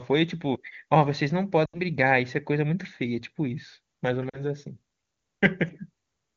foi tipo, ó, vocês não podem brigar, isso é coisa muito feia, tipo isso. Mais ou menos assim.